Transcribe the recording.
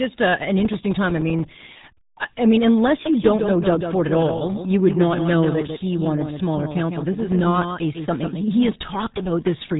just a, an interesting time. I mean, I mean, unless you don't know Doug Ford at all, you would not know that he wanted smaller council. This is not a something he, he, has talked about this for